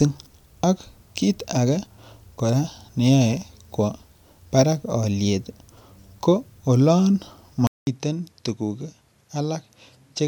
ak kit age neyoe kwo barak alyet ko olon momiten tuguk alak Che